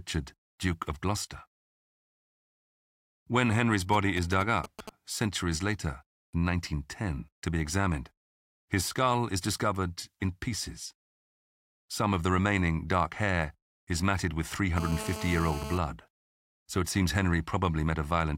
Richard, Duke of Gloucester. When Henry's body is dug up, centuries later, in 1910, to be examined, his skull is discovered in pieces, some of the remaining dark hair is matted with 350 year old blood, so it seems Henry probably met a violent